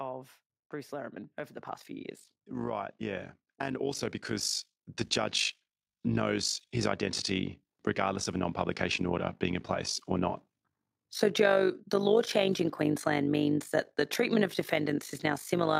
of Bruce Lehrmann over the past few years. Right, yeah. And also because the judge knows his identity regardless of a non publication order being in place or not. So, Joe, the law change in Queensland means that the treatment of defendants is now similar